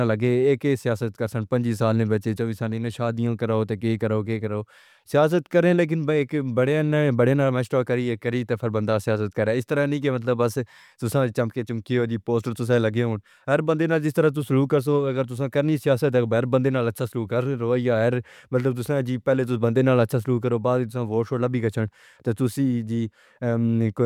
لگے۔ ایک ہی سیاست کار سنپنجی سال نے بچے چوبیس سال انہیں شادیاں کرو تے کے کرو کے کرو سیاست کریں لیکن ایک بڑے نہ بڑے نا مشتاق قریش قریش پھر بندہ سیاست کرے اس طرح نہیں کہ مطلب بس تو سانجھ چمکے چمکے ہو جی پوسٹر تو سے لگے ہوں۔ ہر بنے نا جس طرح تو سلو کر سو اگر تو ثانی سیاست ابھر بنے نال اچھا سلو کر رہا ہے مطلب تو سانجھے پہلے تو بندے نال اچھا سلو کرو بعد سانجھ ووٹ لبی کسن تے تو سی جی